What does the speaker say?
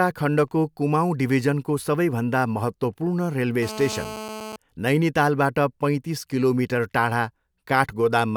उत्तराखण्डको कुमाऊँ डिभिजनको सबैभन्दा महत्त्वपूर्ण रेलवे स्टेसन नैनीतालबाट पैतिस किलोमिटर टाढा काठगोदाममा